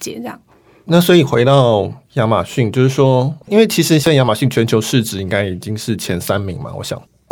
解，这样。那所以回到亚马逊，就是说，因为其实现在亚马逊全球市值应该已经是前三名嘛。我想